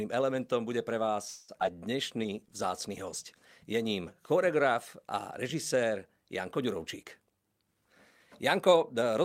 elementom bude pre vás aj dnešný vzácný host. Je ním choreograf a režisér Janko Ďurovčík. Janko, e,